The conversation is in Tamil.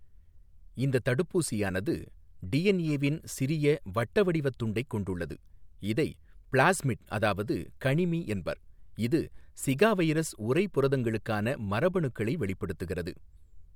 இந்தத் தடுப்பூசியானது டிஎன்ஏவின் சிறிய, வட்ட வடிவத் துண்டைக் கொண்டுள்ளது இதை பிளாஸ்மிட், அதாவது கணிமி என்பர், இது ஸிகா வைரஸ் உறை புரதங்களுக்கான மரபணுக்களை வெளிப்படுத்துகிறது.